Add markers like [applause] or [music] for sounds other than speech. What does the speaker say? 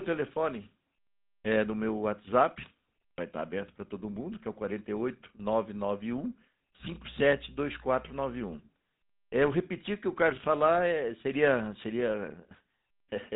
telefone é do meu WhatsApp, vai estar aberto para todo mundo, que é o 48991 572491. É, eu repetir o que o Carlos falar é, seria seria [laughs] é,